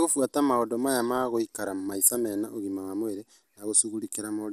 gũbuata maũndũ maya ma gũikara maica mena ũgima wa mwĩrĩ na gũcugurĩkĩra moritũ